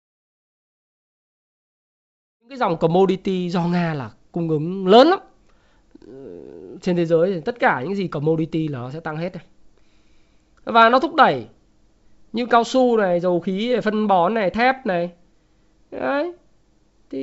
ăn chăn nuôi mọi thứ thế thì những cái dòng commodity do nga là cung ứng lớn lắm trên thế giới thì tất cả những gì commodity là nó sẽ tăng hết và nó thúc đẩy như cao su này dầu khí này, phân bón này thép này đấy